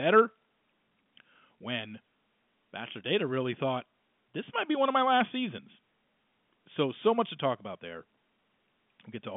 better when Bachelor Data really thought this might be one of my last seasons. So, so much to talk about there. We'll get to